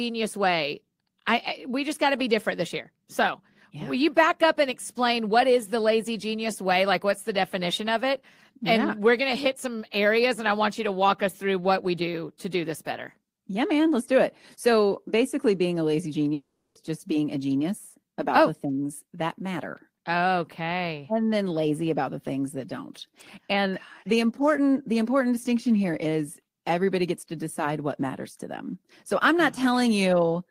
genius way. I, I we just got to be different this year. So, yeah. will you back up and explain what is the lazy genius way? Like, what's the definition of it? And yeah. we're gonna hit some areas, and I want you to walk us through what we do to do this better. Yeah, man, let's do it. So basically, being a lazy genius just being a genius about oh. the things that matter. Okay. And then lazy about the things that don't. And the important the important distinction here is everybody gets to decide what matters to them. So I'm not mm-hmm. telling you